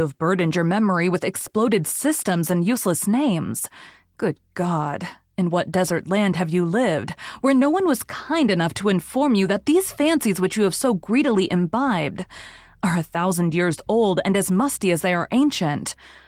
have burdened your memory with exploded systems and useless names. Good God, in what desert land have you lived, where no one was kind enough to inform you that these fancies which you have so greedily imbibed, are a thousand years old and as musty as they are ancient.